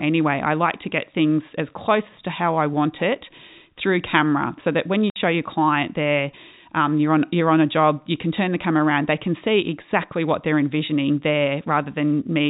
anyway. I like to get things as close as to how I want it through camera so that when you show your client their um, you're on you're on a job, you can turn the camera around. They can see exactly what they're envisioning there, rather than me